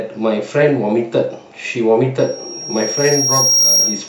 that my friend vomited she vomited my friend brought uh his